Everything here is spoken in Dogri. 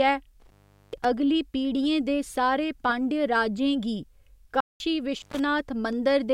अगली पीढ़ियें दे सारे पांड्य राजें गी काशी विश्वनाथ मंदर